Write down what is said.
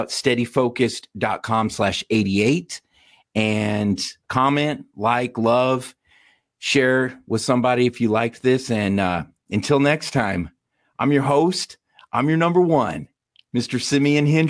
steadyfocused.com slash 88 and comment, like, love, share with somebody if you liked this. And uh, until next time, I'm your host. I'm your number one, Mr. Simeon